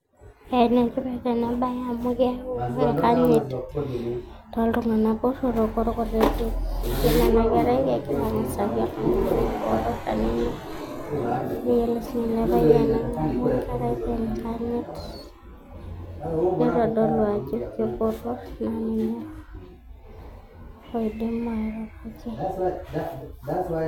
Ene tipat ena bae amu keyau enkanyit toltunganak botorok orkutitik .yiolo ena kerai kegira angasaki orpayian botor teninye. negira sininye ilo payian angamu enkerai te nkanyit nitodolu ajo kibotor teninye.